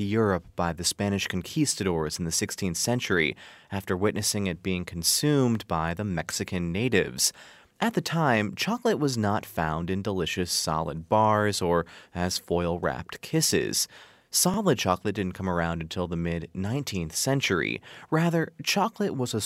Europe by the Spanish conquistadors in the 16th century after witnessing it being consumed by the Mexican natives. At the time, chocolate was not found in delicious solid bars or as foil wrapped kisses. Solid chocolate didn't come around until the mid 19th century. Rather, chocolate was a